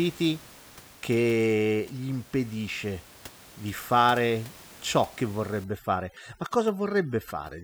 City che gli impedisce di fare ciò che vorrebbe fare. Ma cosa vorrebbe fare